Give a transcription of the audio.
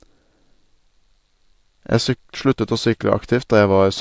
Jeg syk sluttet å sykle aktivt da jeg var